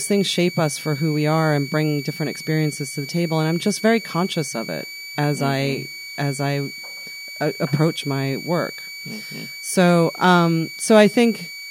things shape us for who we are and bring different experiences to the table. And I'm just very conscious of it as mm-hmm. I as I uh, approach my work. Mm-hmm. So, um, so I think